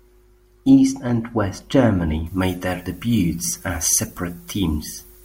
East and West Germany made their debuts as separate teams.